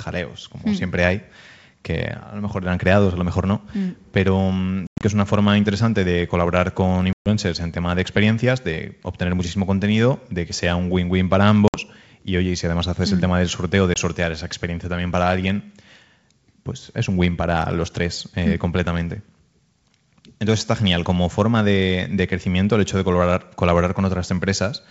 jaleos, como mm. siempre hay que a lo mejor eran creados, a lo mejor no, pero sí que es una forma interesante de colaborar con influencers en tema de experiencias, de obtener muchísimo contenido, de que sea un win-win para ambos y oye, si además haces el tema del sorteo, de sortear esa experiencia también para alguien, pues es un win para los tres eh, mm. completamente. Entonces está genial. Como forma de, crecimiento, el hecho de colaborar, colaborar, con otras empresas